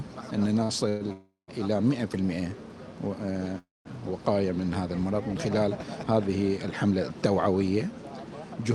أن نصل إلى 100% آه، وقاية من هذا المرض من خلال هذه الحملة التوعوية